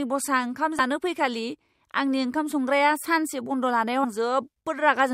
बसआ ओंखाम जानो फैखालि आंनि ओंखाम संग्राया सानसे बन्द लानायाव आं जोबोद रागा